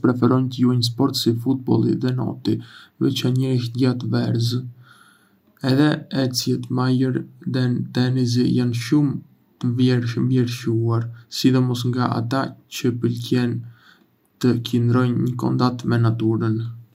preferojnë të luajnë sporte si futbolli dhe noti, veçanërisht gjatë verës. Edhe ecjet malore dhe tenisi janë shumë të vlerësuar, sidomos nga ata që pëlqejnë të qëndrojnë në kontakt me natyrën.